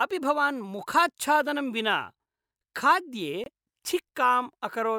अपि भवान् मुखाच्छादनं विना खाद्ये छिक्काम् अकरोत्?